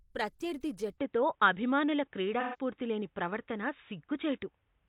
ప్రత్యర్థి జట్టుతో అభిమానుల క్రీడాస్ఫూర్తి లేని ప్రవర్తన సిగ్గుచేటు.